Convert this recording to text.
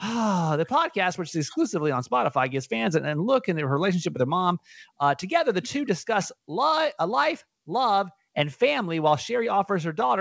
the podcast, which is exclusively on Spotify, gives fans an, look into their relationship with her mom. Uh, together, the two discuss li- life, love, and family while Sheri offers her daughter